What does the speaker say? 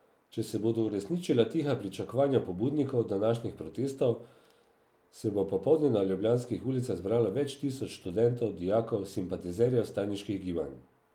Če se bodo uresničila tiha pričakovanja pobudnikov današnjih protestov, se bo popoldne na ljubljanskih ulicah zbralo več tisoč študentov, dijakov, simpatizerjev vstajniških gibanj.